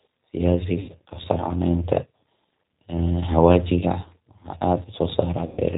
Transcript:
fiyaziga, kab saar caleynka, xawajigawaxa aad usosaroo